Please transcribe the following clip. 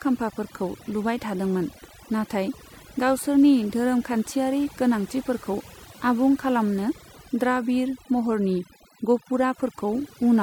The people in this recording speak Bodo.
खाम्फाफोरखौ लुबाय थादोंमोन, नाथाय गावसोरनि धोरोमखान्थियारि गोनांथिफोरखौ आबुं खालामनो द्राबिड़ महरनि गपुराफोरखौ